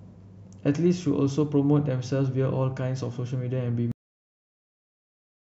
athletes should also promote themselves via all kinds of social media and be